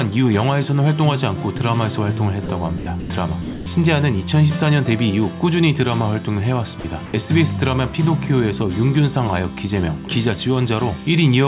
이후 영화에서는 활동하지 않고 드라마에서 활동을 했다고 합니다. 드라마. 신지아는 2014년 데뷔 이후 꾸준히 드라마 활동을 해왔습니다. SBS 드라마 피노키오에서 윤균상 아역 기재명, 기자 지원자로 1인